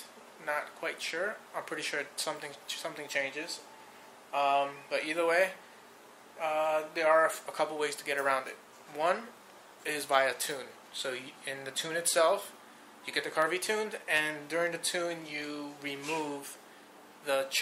Not quite sure. I'm pretty sure something something changes. Um, but either way, uh, there are a couple ways to get around it. One is via tune. So in the tune itself, you get the car retuned, and during the tune, you remove the